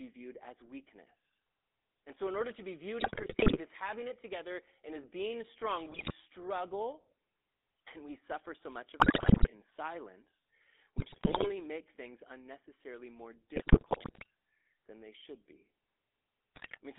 be viewed as weakness. And so, in order to be viewed and perceived as having it together and as being strong, we struggle and we suffer so much of the time in silence, which only make things unnecessarily more difficult than they should be. I mean, it's